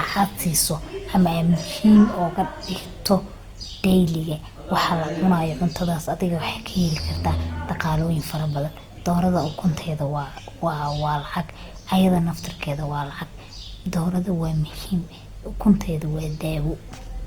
ama machine oga digto daily iga waxa waxa cunaya cuntadas kaheli karta daqaloyin fara badan doorada ukunteda wa lacag ayada naftinkeda wa lacag doradu wa muhim ukunteda wa dawo.